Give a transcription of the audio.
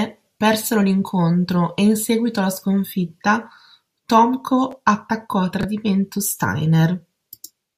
persero l'incontro e in seguito alla sconfitta, Tomko attaccò a tradimento Steiner.